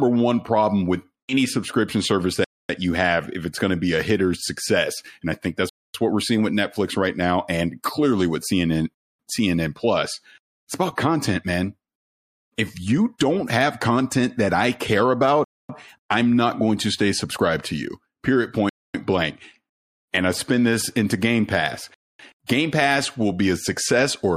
one problem with any subscription service that you have if it's going to be a hitter's success. And I think that's what we're seeing with Netflix right now and clearly with CNN CNN Plus. It's about content, man. If you don't have content that I care about, I'm not going to stay subscribed to you. Period point blank. And I spin this into Game Pass. Game Pass will be a success or